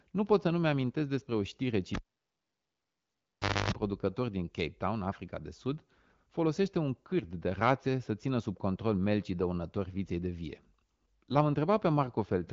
nu pot să nu-mi amintesc despre o știre citită producător din Cape Town, Africa de Sud, folosește un cârd de rațe să țină sub control melcii dăunători viței de vie. L-am întrebat pe Marco Feltrin